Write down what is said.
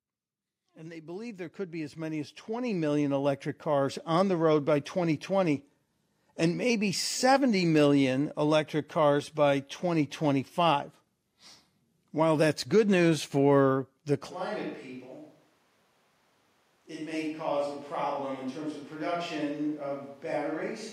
And they believe there could be as many as 20 million electric cars on the road by 2020 and maybe 70 million electric cars by 2025. While that's good news for the climate people, it may cause a problem in terms of production of batteries.